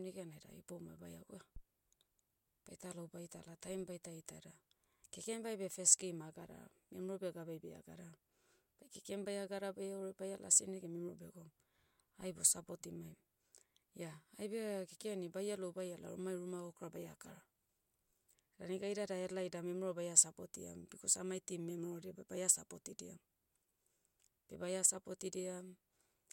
negenai da ibomai baia gwa ah, baita lou baita la time baita ita da. Keken beh aibe first game ah gadaram. Memero beh gabea bea gadara. Beh keken baia gadara baia ore baia lasi negan memero begom, ai bo sapotimaim. Ia, aibe, kekeni baia lou baia la amai ruma gaukara baia kara. Da negaida da helai da memero baia sapotiam, bikos amai team memerodia beh baia sapotidiam. Beh baia sapotidiam,